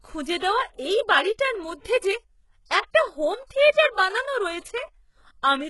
খুঁজে দেওয়া এই বাড়িটার মধ্যে যে একটা হোম থিয়েটার বানানো রয়েছে, আমি